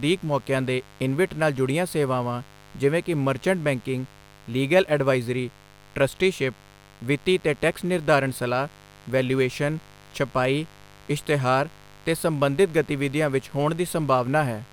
ਵਧੀਕ ਮੌਕਿਆਂ ਦੇ ਇਨਵਿਟ ਨਾਲ ਜੁੜੀਆਂ ਸੇਵਾਵਾਂ, ਜਿਵੇਂ ਕਿ merchant banking, legal advisory, trusteeship, ਵਿੱਤੀ ਤੇ ਟੈਕਸ ਨਿਰਧਾਰਣ ਸਲਾਹ, ਵੈਲਿਊਏਸ਼ਨ, ਛਪਾਈ, ਇਸ਼ਤਿਹਾਰ ਤੇ ਸਬੰਧਿਤ ਗਤੀਵਿਧੀਆਂ ਵਿੱਚ ਹੋਣ ਦੀ ਸੰਭਾਵਨਾ ਹੈ।